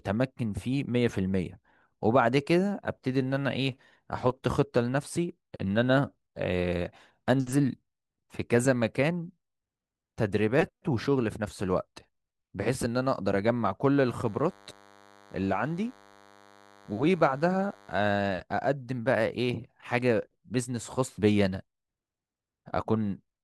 متمكن فيه 100% وبعد كده ابتدي ان انا ايه احط خطه لنفسي ان انا آه انزل في كذا مكان تدريبات وشغل في نفس الوقت بحيث ان انا اقدر اجمع كل الخبرات اللي عندي وبعدها آه، اقدم بقى ايه حاجه بيزنس خاص بي انا اكون